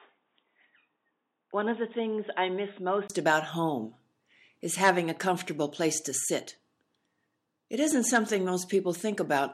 One of the things I miss most about home is having a comfortable place to sit. It isn't something most people think about,